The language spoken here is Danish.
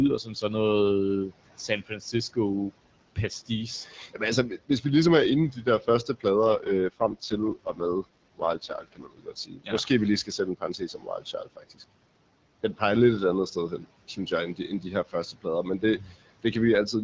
lyder som sådan noget San Francisco pastis. Jamen altså, hvis vi ligesom er inde i de der første plader øh, frem til og med Wild Child, kan man vel godt sige. Ja. Måske vi lige skal sætte en parentes om Wild Child, faktisk den peger lidt et andet sted hen, synes jeg, end de, end de her første plader. Men det, mm. det kan vi altid